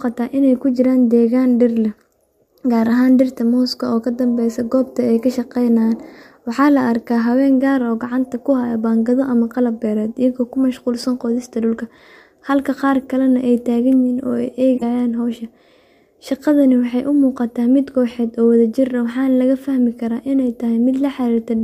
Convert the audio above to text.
ah, waxaa la arkaa ayago gacanta kuhaaya banga, waxeey u muqataa mid koox ah, waxeey